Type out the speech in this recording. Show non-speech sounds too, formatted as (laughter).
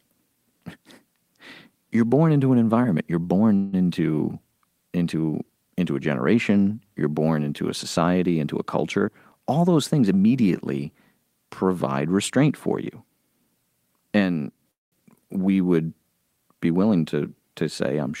(laughs) you're born into an environment. You're born into into into a generation, you're born into a society, into a culture. All those things immediately provide restraint for you. And we would be willing to to say, I'm